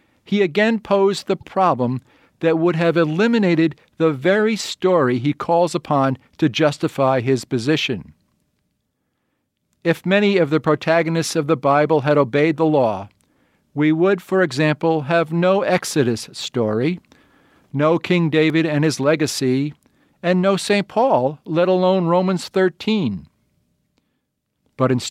he again posed the problem that would have eliminated the very story he calls upon to justify his position. If many of the protagonists of the Bible had obeyed the law, we would, for example, have no Exodus story, no King David and his legacy, and no St. Paul, let alone Romans 13. But